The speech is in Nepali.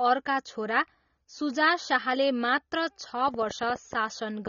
अर्का छोरा सुजा शाहले मात्र छ वर्ष शासन